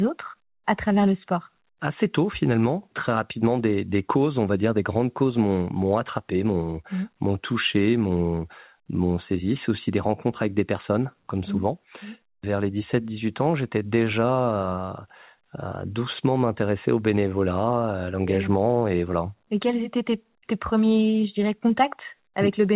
autres à travers le sport assez tôt finalement, très rapidement des, causes, on va dire des grandes causes m'ont attrapé, m'ont mmh. touché, m'ont saisi. c'est aussi des rencontres avec des personnes, comme mmh. souvent. Vers les 17-18 ans, j'étais déjà doucement m'intéresser au bénévolat, à l'engagement et voilà. Et quels étaient tes, premiers, je dirais, contacts avec le